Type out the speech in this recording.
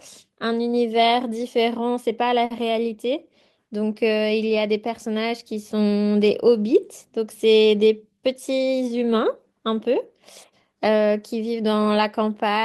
un univers différent, c'est pas la réalité. Donc euh, il y a des personnages qui sont des hobbits. Donc c'est des petits humains, un peu, euh, qui vivent dans la campagne